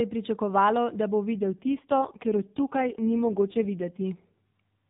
je pričakovalo, da bo videl tisto, ker od tukaj ni mogoče videti.